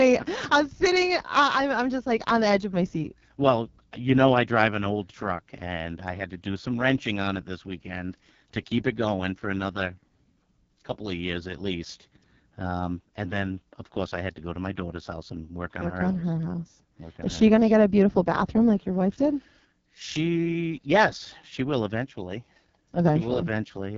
wait. I'm sitting, uh, I'm, I'm just like on the edge of my seat. Well, you know, I drive an old truck and I had to do some wrenching on it this weekend to keep it going for another couple of years at least. Um, and then, of course, I had to go to my daughter's house and work on, work her, on house. her house. Work on Is her she going to get a beautiful bathroom like your wife did? She, yes, she will eventually. Eventually. She will eventually,